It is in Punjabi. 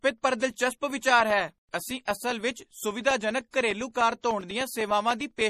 ਪਰ ਦਿਲਚਸਪ ਵਿਚਾਰ ਹੈ! ਅਸੀਂ ਅਸਲ ਵਿੱਚ ਸੁਵਿਧਾਜਨਕ ਘਰੇਲੂ ਕਾਰ ਧੋਣ ਦੀਆਂ ਸੇਵਾਵਾਂ ਦੀ